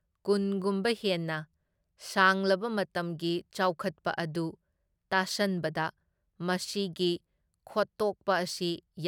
ꯀꯨꯟꯒꯨꯝꯕ ꯍꯦꯟꯅ ꯁꯥꯡꯂꯕ ꯃꯇꯝꯒꯤ ꯆꯥꯎꯈꯠꯄ ꯑꯗꯨ ꯇꯥꯁꯟꯕꯗ ꯃꯁꯤꯒꯤ ꯈꯣꯠꯇꯣꯛꯄ ꯑꯁꯤ